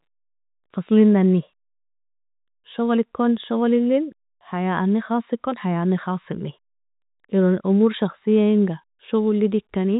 faslinnani, shoglikon shoglilin, hayaani khasikon hayaani khasilin, eron امور شخصية inga shogla idikani,